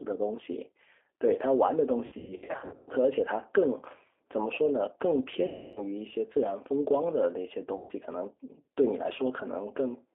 的东西，对，它玩的东西也很独特，而且它更，怎么说呢，更偏于一些自然风光的那些东西，可能对你来说可能更